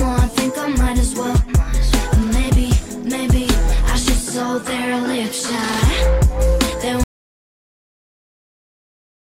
snapshot They want